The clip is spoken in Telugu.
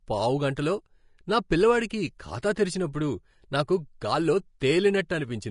పావుగంటలో నా పిల్లవాడికి ఖాతా తెరిచినప్పుడు నాకు గాల్లో తెలినట్టనిపించింది.